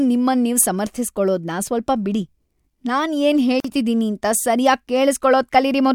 ನಿಮ್ಮನ್ ನೀವ್‌ ಸಮರ್ಥಿಸ್ಕೊಳೋದ್ನ ಸ್ವಲ್ಪ ಬಿಡಿ,‌ ನಾನ್ ಏನ್ ಹೇಳ್ತಿದೀನೀಂತ ಅಂತ ಸರ್ಯಾಗ್ ಕೇಳುಸ್ಕೊಳದ್‌ ಕಲೀರಿ